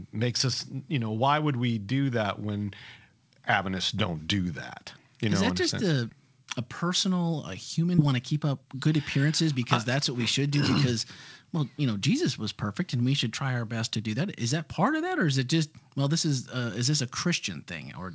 makes us you know why would we do that when Adventists don't do that you know is that just a, a, a personal a human want to keep up good appearances because uh, that's what we should do because well, you know, Jesus was perfect, and we should try our best to do that. Is that part of that, or is it just well, this is uh, is this a Christian thing or